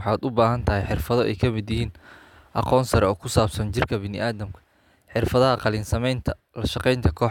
waxaad u baahan tahay xirfado ay kamid yihiin aqoon sare oo ku saabsan jirka biniaadamka , xirfadaha qaliin sameynta , la shaqeynta koox